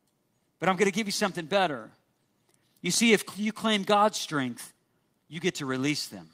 But I'm going to give you something better. You see, if you claim God's strength, you get to release them.